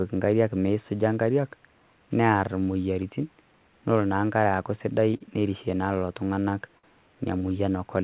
inkariak neisujia inkariak near imoyaritin, nelo naa nkare aaku sidai nerishie naa lelo tung'ana Ina moyian e